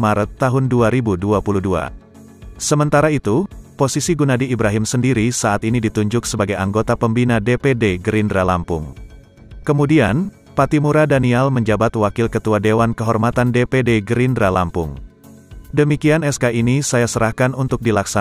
Maret tahun 2022. Sementara itu, posisi Gunadi Ibrahim sendiri saat ini ditunjuk sebagai anggota pembina DPD Gerindra Lampung. Kemudian, Patimura Daniel menjabat Wakil Ketua Dewan Kehormatan DPD Gerindra Lampung. Demikian SK ini saya serahkan untuk